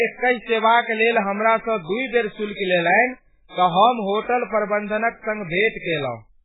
एकहि सेवाक लेल हमरासँ दुइ बेर शुल्क लेलनि तऽ हम होटल प्रबन्धनक सङ्ग भेंट केलहुँ।